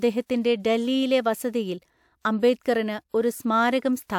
അദ്ദേഹത്തിന്‍റെ ഡൽഹിയിലെ വസതിയിൽ അംബേദ്കറിന് ഒരു സ്മാരകം